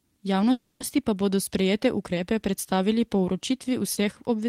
Javnosti pa bodo sprejete ukrepe predstavili po vročitvi vseh